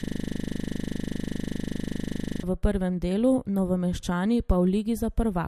v prvem delu, Novomeščani pa v ligi za